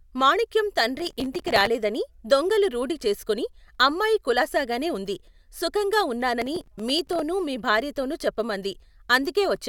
మాణిక్యం తండ్రి ఇంటికి రాలేదని, దొంగలు రూఢి చేసుకుని, అమ్మాయి కులాసాగానే వుంది, సుఖంగా ఉన్నానని, మీతోనూ, మీ భార్యతోనూ చెప్పమంది, అందుకేవచ్చాం,